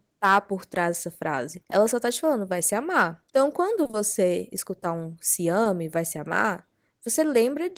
tá por trás dessa frase. Ela só tá te falando, vai se amar. Então, quando você escutar um se ame, vai se amar, você lembra